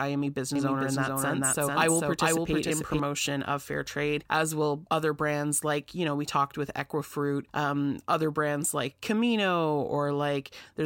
I am a business owner in that sense. So I will participate in promotion of fair trade, as will other brands like you know we talked with Equifruit, um, other brands like Camino, or like there's